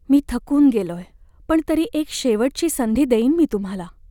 मी थकून गेलोय पण तरी एक शेवटची संधी देईन मी तुम्हाला.